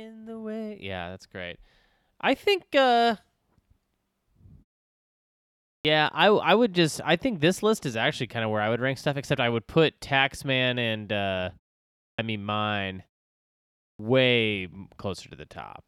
in the way. Yeah, that's great. I think uh Yeah, I I would just I think this list is actually kind of where I would rank stuff except I would put Taxman and uh I Me Mine way closer to the top.